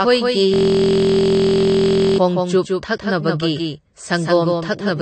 ꯑꯈꯣꯏꯒꯤ ꯈꯣꯡꯆꯨꯞ ꯊꯛꯅꯕꯒꯤ ꯁꯪꯒꯣꯝ ꯊꯛꯅꯕꯒꯤ